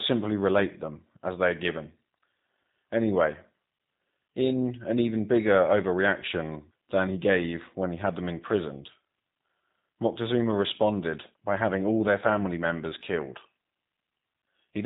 simply relate them as they are given. Anyway, in an even bigger overreaction than he gave when he had them imprisoned, Moctezuma responded by having all their family members killed. He